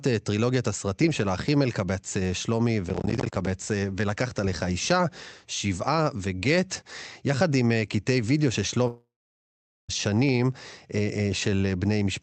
אה, טרילוגיית הסרטים של האחים אלקבץ, אה, שלומי ורונית אלקבץ, ולקחת לך אישה, שבעה וגט, יחד עם קטעי וידאו ששלומי השנים של בני